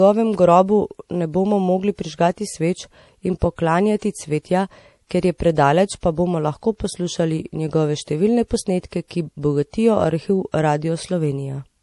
njegovem grobu ne bomo mogli prižigati sveč in poklanjati cvetja, ker je predaleč, pa bomo lahko poslušali njegove številne posnetke, ki bogatijo arhiv Radia Slovenija.